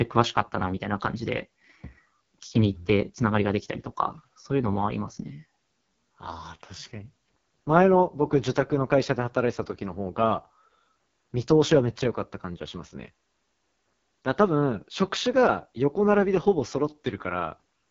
れ詳しかったな、みたいな感じで、聞きに行って、つながりができたりとか、そういうのもありますね。ああ、確かに。前の僕、受託の会社で働いてた時の方が、見通しはめっちゃ良かった感じはしますね。だ多分、職種が横並びでほぼ揃ってるから、